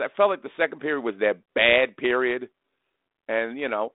I felt like the second period was their bad period, and you know,